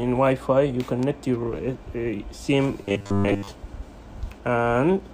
in wi-fi you connect your uh, uh sim internet and